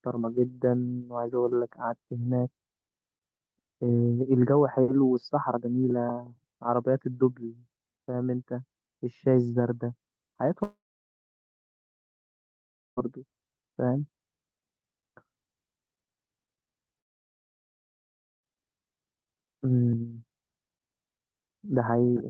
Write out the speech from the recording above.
محترمة جدا وعايز أقول لك قعدت هناك آه، الجو حلو والصحراء جميلة عربيات الدبل فاهم انت الشاي الزردة حياتهم برضو فاهم مم، ده حقيقي